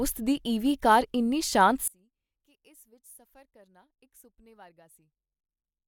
ਦੋਸਤ ਦੀ EV car ਇੰਨੀ ਸ਼ਾਂਤ ਸੀ ਕੀ ਇਸ ਵਿੱਚ ਸਫ਼ਰ ਕਰਨਾ ਇੱਕ ਸੁਪਨੇ ਵਰਗਾ ਸੀ।